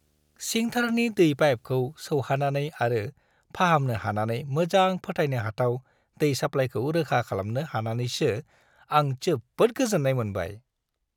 सिंथारनि दै पाइपखौ सौहानानै आरो फाहामनो हानानै मोजां फोथायनो हाथाव दै साप्लायखौ रोखा खालामनो हानानैसो आं जोबोद गोजोन्नाय मोनबाय।